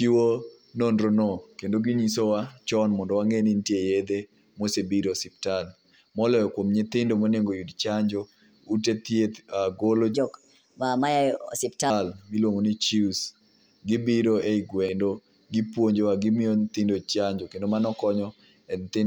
chiwo nonrono kendo ginyisowa chon mondo wang'e ni nitie yedhe mosebiro e osiptal. Moloyo kuom nyithindo monego oyud chanjo, ute thieth golo jok ma osiptal miluongo ni chius. Gibiro e gweng kendo gipuonjowa, gimiyo nyithindo chanjo kendo mano konyowa mi